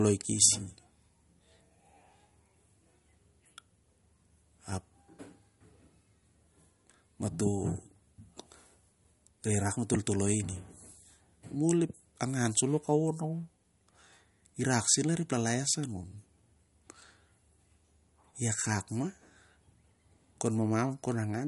toloi kise. Ap mato rere rak matol toloi kisi, momol ep angan saloh kaon irak sen lar ep lalaes anun. I akak mah kon mamam ap kon mamam,